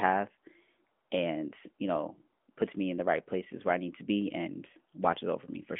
path and, you know, puts me in the right places where I need to be and watches over me for